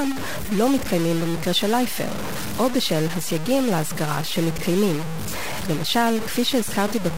לא מתקיימים במקרה של לייפר, או בשל הסייגים להסגרה שמתקיימים. למשל, כפי שהזכרתי